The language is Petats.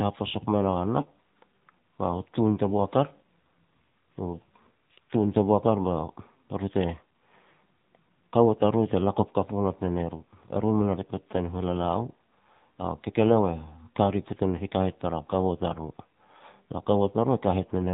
haposok me nou a nat, bou u tun te boak ar, bou tun te boak ar ba e ru te, kaua tariru te lakop kapu not ne ru, e ru mei not ta tuan hulala u. A kekeleo e ka ri patun hikahet tara kaua tariru, na kaua tariru e kahet ne no